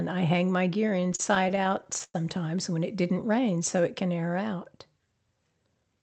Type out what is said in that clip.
I hang my gear inside out sometimes when it didn't rain so it can air out.